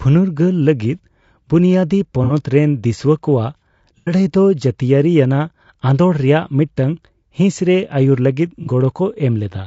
ᱯᱷᱩᱱᱩᱨᱜᱟᱹᱞ ᱞᱟᱹᱜᱤᱫ ᱵᱩᱱᱭᱟᱹᱫᱤ ᱯᱚᱱᱚᱛ ᱨᱮᱱ ᱫᱤᱥᱩᱣᱟᱹ ᱠᱚᱣᱟᱜ ᱞᱟᱹᱲᱦᱟᱹᱭ ᱫᱚ ᱡᱟᱹᱛᱤᱭᱟᱹᱨᱤᱭᱱᱟᱜ ᱟᱸᱫᱳᱲ ᱨᱮᱭᱟᱜ ᱢᱤᱫᱴᱟᱝ ᱦᱤᱸᱥᱨᱮ ᱟᱹᱨᱩᱭ ᱞᱟᱹᱜᱤᱫ ᱜᱚᱲᱚᱠᱚ ᱮᱢᱞᱮᱫᱟ ᱾